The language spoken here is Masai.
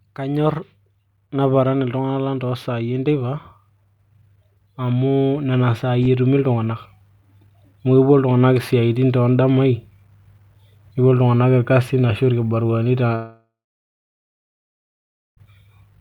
kanyorr naparan iltung'anak lang toosai enteipa amu nena saai etumi iltung'anak amu kepuo iltung'anak isiaitin toondamai kepuo iltung'anak irkasin ashu irkibaruani